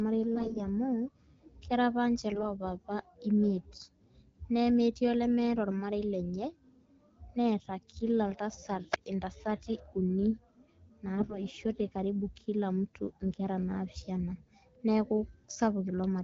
ormarei lai amu, kera apa nche lopapa imiet. Nemetii olemeeta ormarei lenye, neeta kila oltasat intasati uni natoishote karibu kila mtu inkera naapishana. Neeku sapuk ilo